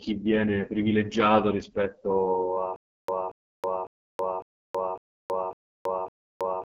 chi viene privilegiato rispetto a- desiderio